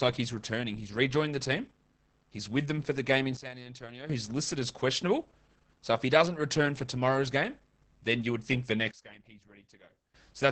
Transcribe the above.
like he's returning. He's rejoined the team. He's with them for the game in San Antonio. He's listed as questionable. So if he doesn't return for tomorrow's game, then you would think the next game he's ready to go. So